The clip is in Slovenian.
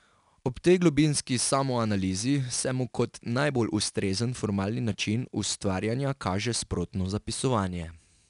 Ob tej globinski samoanalizi se mu kot najbolj ustrezen formalni način ustvarjanja kaže sprotno zapisovanje.